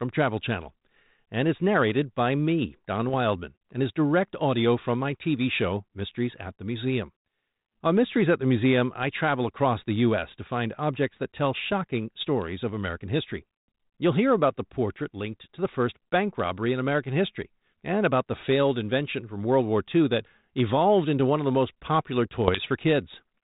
from Travel Channel, and it's narrated by me, Don Wildman, and is direct audio from my TV show, Mysteries at the Museum. On Mysteries at the Museum, I travel across the U.S. to find objects that tell shocking stories of American history. You'll hear about the portrait linked to the first bank robbery in American history, and about the failed invention from World War II that evolved into one of the most popular toys for kids.